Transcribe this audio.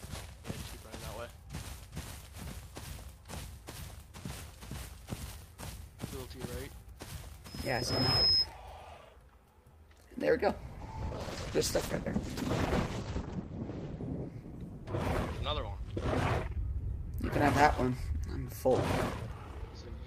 There we go. Good stuff right there. Another one. You can have that one. I'm full. So you